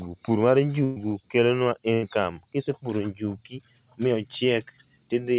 Pur mar njugu kelonwa income. Kisepuro njuki mi onchiek ti idhi